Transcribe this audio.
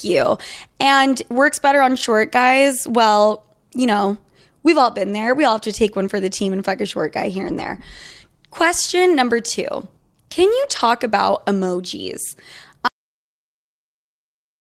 you. And works better on short guys. Well, you know, we've all been there. We all have to take one for the team and fuck a short guy here and there. Question number two Can you talk about emojis? my